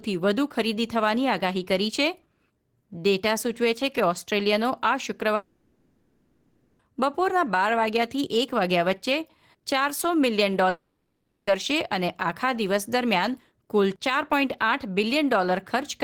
સૌથી વધુ ખરીદી થવાની આગાહી કરી છે ડેટા સૂચવે છે કે ઓસ્ટ્રેલિયાનો આ શુક્રવાર બપોરના બાર વાગ્યાથી એક વાગ્યા વચ્ચે ચારસો મિલિયન કરશે અને આખા દિવસ દરમિયાન કુલ ચાર પોઈન્ટ આઠ બિલિયન ડોલર ખર્ચ